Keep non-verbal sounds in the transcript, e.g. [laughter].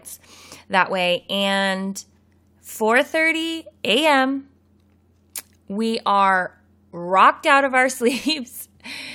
that way. And 4:30 a.m. We are rocked out of our [laughs] sleeps